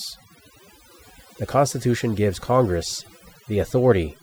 The Constitution gives Congress the authority